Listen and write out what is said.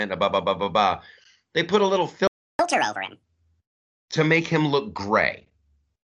blah, blah, blah, blah, blah. They put a little filter over him to make him look gray.